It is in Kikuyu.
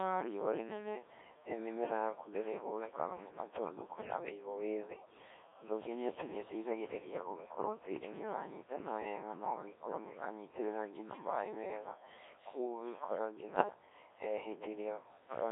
na rĩũa rĩnene mĩmera yaku ndĩrĩhũrĩkaga mũno tondũ kwĩ na ũigũ wĩ thĩ. Ũndũ ũngĩ nĩ atĩ nĩ ĩteithagĩrĩria gũgĩkorwo tĩĩri nĩ ũranyitana wega na ũgagĩkorwo nĩ ũranyitĩrĩra nginya maaĩ wega. Kogwo ũgagĩkora nginya hĩndĩ ĩrĩa